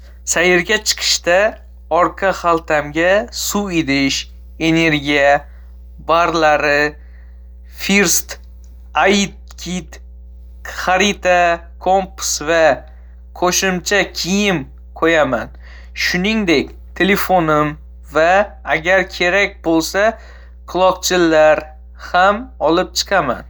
Sayrga chiqishda, orqa xaltamga suv idish, energiya barlari, first aid kit, xarita, kompas va qo'shimcha kiyim qo'yaman. Shuningdek, telefonim va, agar kerak bo'lsa, quloqchinlar ham olib chiqaman.